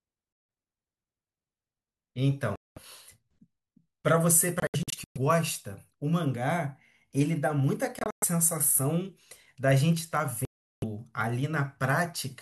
Então, Para você, pra gente que gosta, o mangá, ele dá muito aquela sensação da gente estar vendo ali na prática